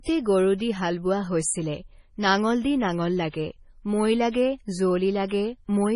গৰু দি হাল বোৱা হৈছিলে নাঙল দি নাঙল লাগে, মৈ লাগে, যুঁৱলি লাগে, মৈ